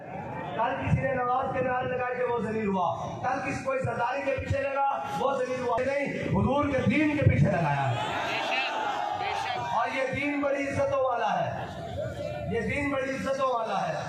कल किसी ने नवाज के नारे लगा के वो जलील हुआ कल किसी कोई सरदारी के पीछे लगा वो जलील हुआ पीछे नहीं हजूर के दीन के पीछे लगाया और ये दीन बड़ी इज्जतों वाला है ये दीन बड़ी इज्जतों वाला है